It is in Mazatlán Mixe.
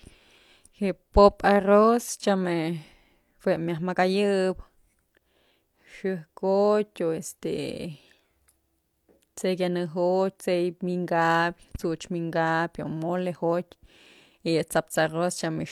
Je'e po'op arroz tyam he jue myak makayëp xëjkotyë o este t'sey kyanëjotyë, t'sey wi'inkabyë, t'such wi'inkabyë mole jotyë y t'saps arroz tyam yë